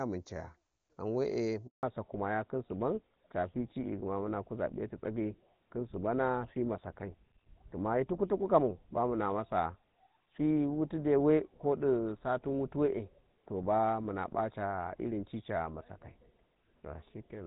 mun Caya ghan we`e ma Sakumaya khin Suban Ca ficri gma muna kuza piyati tsagai khin subaia fi-masakai gma hi tukwu- tukwu kamu ba muna masaa fi wuti dai we ko di satin wuti we`e to bamuna p`a ca irin ci ca masakai to shikenan.